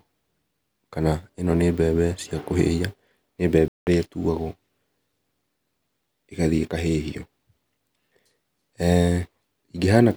kana ĩno nĩ mbembe cia kũhĩhia nĩ mbembe ĩrĩa ĩtũagwo, ĩgathiĩ ĩkahĩhio ingĩheana